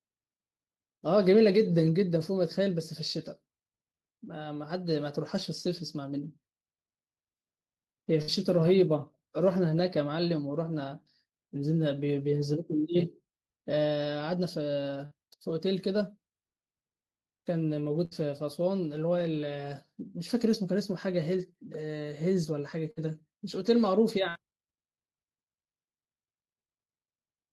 اه جميلة جدا جدا فوق ما تتخيل بس في الشتاء ما ما حد ما تروحهاش في الصيف اسمع مني هي في الشتاء رهيبة رحنا هناك يا معلم ورحنا نزلنا بي- بينزلوكم ايه آه، قعدنا في في اوتيل كده كان موجود في في أسوان اللي هو ال- مش فاكر اسمه كان اسمه حاجة هيل آه، هيلز ولا حاجة كده مش اوتيل معروف يعني